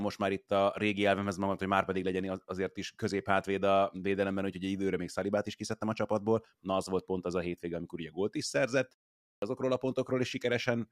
most már itt a régi elvemhez magam, hogy már pedig legyen azért is középhátvéd a védelemben, úgyhogy egy időre még Szalibát is kiszedtem a csapatból. Na az volt pont az a hétvége, amikor ugye gólt is szerzett, azokról a pontokról is sikeresen